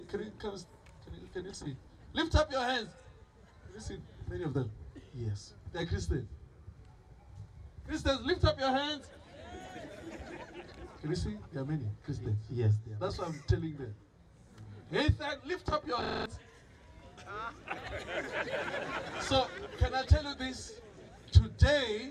Can you, can you, can you see? Lift up your hands. Can you see many of them? Yes. They're Christian. Christians, lift up your hands. Can you see? There are many Christians. Yes, there are. That's what I'm telling them. Ethan, lift up your hands. so, can I tell you this? Today,